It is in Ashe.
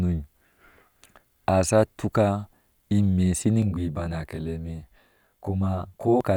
asha tuka ime sini go iban a keleme, kuma koga